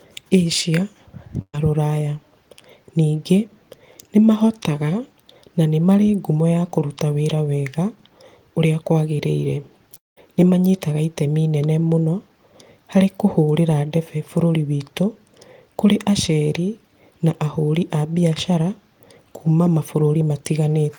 Asia, na rũraya. Ningĩ, nĩ mahotaga na nĩ marĩ ngumo ya kũruta wĩra wega, ũrĩa kwagĩrĩire. Nĩ manyitaga itemi inene mũno harĩ kũhũrĩra ndebe bũrũri witũ, kũrĩ aceri, na ahũri a biacara kuma mabũrũri matiganĩte.